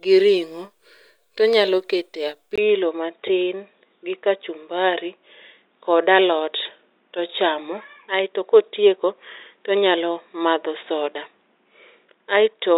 gi ring'o tonyalo kete apilo matin gi kachumbari kod alot tochamo aeto kotieko tonyalo madho soda. Aeto